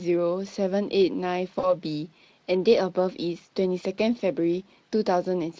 seven eight nine four B and Date of birth IS twenty Second February two thousand and